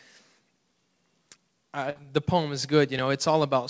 uh, the poem is good. You know, it's all about self,